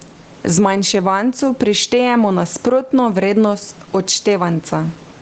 Zmanjševancu prištejemo nasprotno vrednost odštevanca.